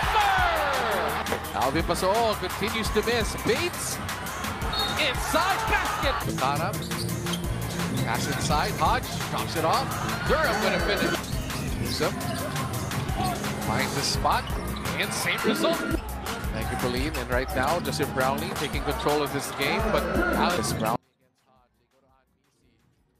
sir! Alvin Pascual continues to miss. Bates. Inside basket. up. Pass inside. Hodge drops it off. Durham gonna finish. Newsome. Finds the spot. And same result. Thank you, Pauline. And right now, Joseph Brownlee taking control of this game. But Alex Brownlee